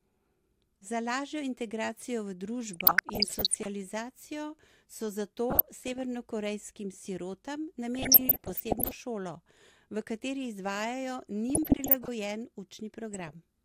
Za lažjo integracijo v družbo in socializacijo so zato severnokorejskim sirotam namenili posebno šolo, v kateri izvajajo njim prilagojen učni program.